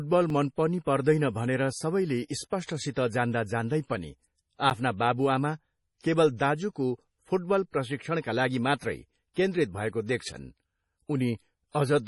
football मन पनि पर्दैन भनेर सबैेले स्पष्टसित जान्दा जान्दै पनि आफ्ना बाबुआमा केवल दाजुको फुटबल प्रशिक्षणका लागि मात्रै केन्द्रित भएको देख्छन्, उनी अझ